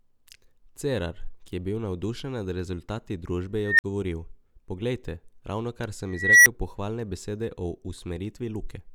Cerar, ki je bil navdušen nad rezultati družbe, odgovoril: "Poglejte, ravnokar sem pohvalne besede o usmeritvi Luke ...